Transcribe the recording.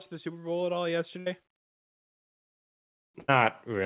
the Super Bowl at all yesterday? Not